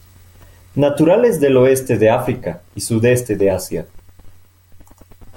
Naturales del oeste de África y sudeste de Asia.